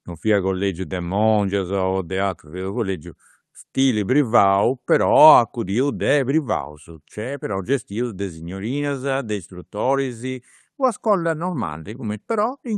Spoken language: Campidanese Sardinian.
non fiat collegiu de mongias o de aturu, fiat u' collegiu stile privau, però de privaus, cioè però gestiu de signorinas, de istrutoris, una iscola normali però in